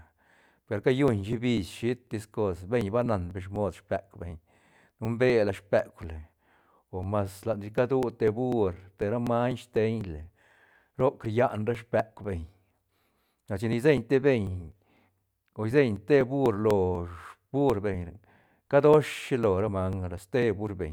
per callun shi bis shitis cos beñ ba nan smod speuk beñ numbela speuk la o mas lat ni cadu te bur te ra maiñ steiñla roc rian ra speuk beñ lla chine rsen te beñ o iseñ te bur lo spur beñ cadosh shi lo ra manga lo ste bur beñ